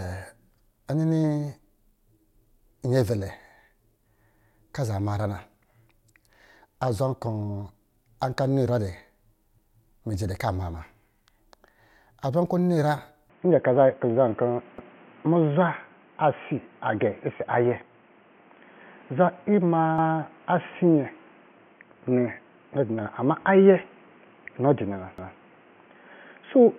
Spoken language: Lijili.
ɔnini nyɛvɛlɛ kɔ̄ a za ma nyra na, aza zwa kɔ̄ a nini nyra mijɛ dɛ kɔ̄ amaa muna, a zwa kɔ̄ nini nyra, nyaka yi nkpilo zaa nkɔ̄, muzwa asi agɛɛ ɔsɔ̄ ayɛ, za ima asi nyɛ, nɔdɔ inɔ na ama ayɛ inɔ dɔ inɔ na so nkɔ̄ dɔ̄ ɔsɔ̄